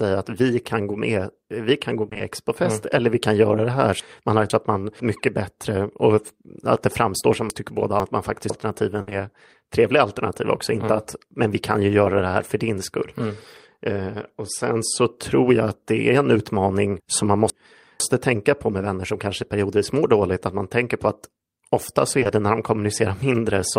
säga att vi kan gå med, vi kan gå med X på fest mm. eller vi kan göra det här så att man, man har ett mycket bättre och att det framstår som att man faktiskt tycker båda alternativen är trevliga alternativ också, inte mm. att men vi kan ju göra det här för din skull. Mm. Eh, och sen så tror jag att det är en utmaning som man måste tänka på med vänner som kanske periodvis mår dåligt, att man tänker på att ofta så är det när de kommunicerar mindre som